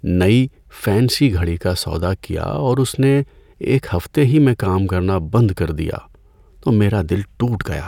نئی فینسی گھڑی کا سودا کیا اور اس نے ایک ہفتے ہی میں کام کرنا بند کر دیا تو میرا دل ٹوٹ گیا۔